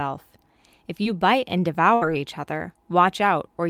If you bite and devour each other, watch out, or